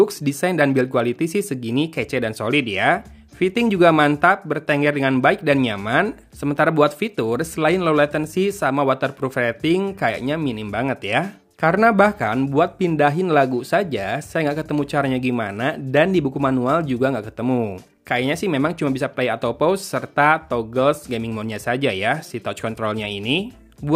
looks, desain, dan build quality sih segini kece dan solid ya. Fitting juga mantap, bertengger dengan baik dan nyaman. Sementara buat fitur, selain low latency sama waterproof rating, kayaknya minim banget ya. Karena bahkan buat pindahin lagu saja, saya nggak ketemu caranya gimana dan di buku manual juga nggak ketemu. Kayaknya sih memang cuma bisa play atau pause serta toggle gaming mode-nya saja ya, si touch control-nya ini. Buat